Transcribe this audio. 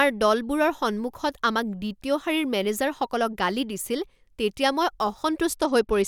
দলবোৰৰ সন্মুখত আমাক দ্বিতীয় শাৰীৰ মেনেজাৰসকলক গালি দিছিল তেতিয়া মই অসন্তুষ্ট হৈ